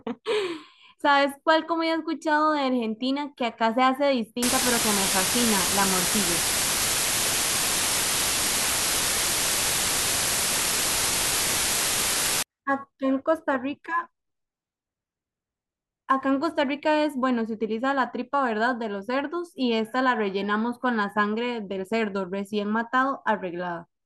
¿Sabes cuál comida he escuchado de Argentina que acá se hace distinta pero que me fascina? La morcilla. Acá en Costa Rica, Acá en Costa Rica es, bueno, se utiliza la tripa, ¿verdad?, de los cerdos y esta la rellenamos con la sangre del cerdo recién matado, arreglada.